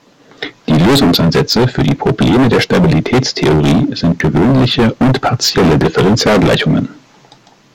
Die Lösungsansätze für die Probleme der Stabilitätstheorie sind gewöhnliche und partielle Differentialgleichungen.